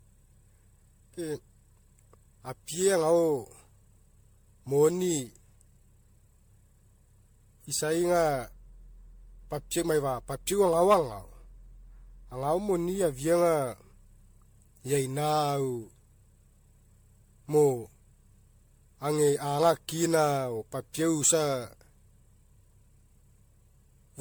Ke epie agao moni isai aga papiau maifa papiau agao agao agao moni eafia aga eaina'au mo ega aga akia o papiau isa